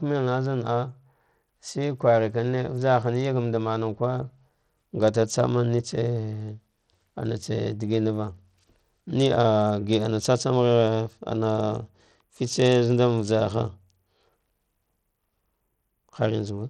melnana zamaah shikwarekane vasahana yegmela mua kure nhate tsame natse antes diganava nah gidana tsa tsam gheghe ana fetes zamdon mba vajarha har yanzuba.